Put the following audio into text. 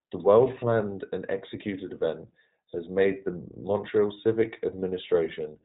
The well-planned-and-executed event has made the Montreal civic administration